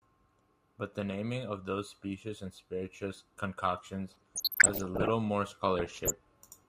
But the naming of those specious and spirituous concoctions has a little more scholarship.